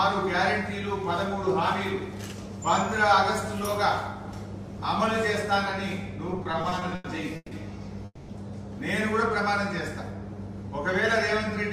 ఆరు గ్యారంటీలు పదమూడు హామీలు పంద్ర ఆగస్టులోగా అమలు చేస్తానని నువ్వు ప్రమాణం చేయి నేను కూడా ప్రమాణం చేస్తా ఒకవేళ రేవంత్ రెడ్డి